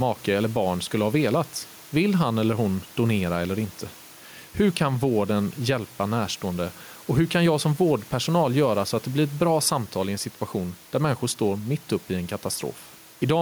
make eller barn skulle ha velat. Vill han eller hon donera eller inte? Hur kan vården hjälpa närstående? Och hur kan jag som vårdpersonal göra så att det blir ett bra samtal i en situation där människor står mitt uppe i en katastrof? Idag